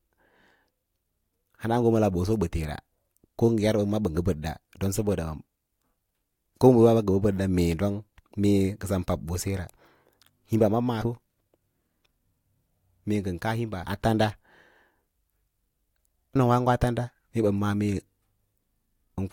hana ngə wo ma lau ɓoso ɓə teera ko ngə yar ma ɓə ngə bədda don saboda ko ngə lau ɓoso ɓə ngə bədda mee ngə sem pabbosera, himba ma maaso mee ngən kaa himba a tanda kanoowaãgo a tanda mee ɓə ma’a’ mee ən